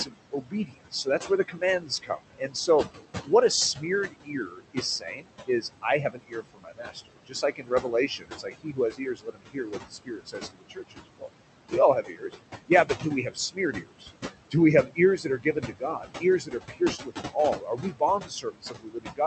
of obedience. So that's where the commands come. And so, what a smeared ear is saying is, I have an ear for my master. Just like in Revelation, it's like, He who has ears, let him hear what the Spirit says to the churches. Well, we all have ears. Yeah, but do we have smeared ears? Do we have ears that are given to God, ears that are pierced with an awl? Are we bondservants of the living God? Which